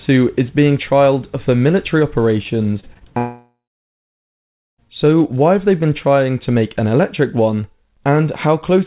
suit is being trialled for military operations So why have they been trying to make an electric one, and how close